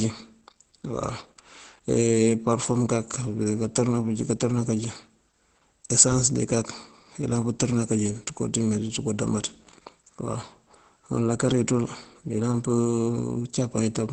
eparfom kak ayëlan këntërëna kájin. Esans dí kak ayëlan këntërëna kájin ţí ţëkoo ţímeeţí ţëkoo dëmbaţ waw. Uwala lakatiţ ţul mëyëlan kacapan